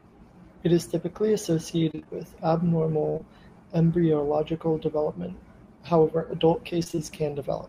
It is typically associated with abnormal embryological development, however adult cases can develop.